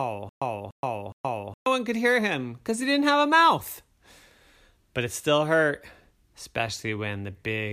one could hear him because he didn't have a mouth. But it still hurt, especially when the big,